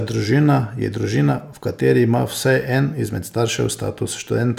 družina je družina, v kateri ima vsaj en izmed staršev status študenta.